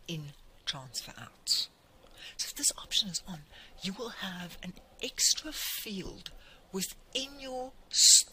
in transfer outs. So if this option is on, you will have an extra field within your stock